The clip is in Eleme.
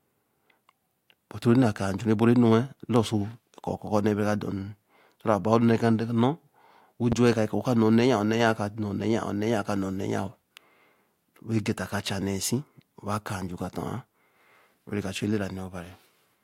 bo to ru enn̄e kaā nju re bo re n̄no lor so ka-ka n̄ne baā re donn̄e ka ra bo nn̄e ka nn̄o evenju wa eka eken wo kann̄e nn̄a yen āer, wen getta ka chen nn̄e si, wen ka j chu elera wen nne obari